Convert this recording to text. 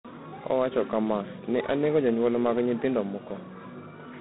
Owacho kama: “Ne anego jonyuol mag nyithindo moko.”